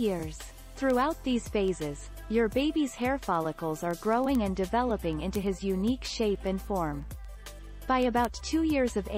years. Throughout these phases, your baby's hair follicles are growing and developing into his unique shape and form. By about two years of